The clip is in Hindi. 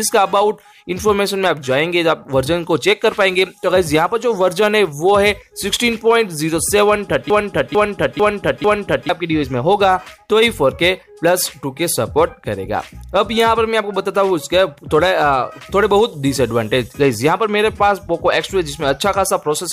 जिसका अबाउट इन्फॉर्मेशन में आप जाएंगे आप वर्जन को चेक कर पाएंगे तो गैस यहाँ पर जो वर्जन है वो है सिक्सटीन पॉइंट जीरो सेवन आपके डिवाइस में होगा तो ही के प्लस टू के सपोर्ट करेगा अब यहाँ पर मैं आपको बताता हूँ उसके थोड़े थोड़े बहुत डिसएडवांटेज गाइज यहाँ पर मेरे पास पोको एक्स है जिसमें अच्छा खासा प्रोसेसर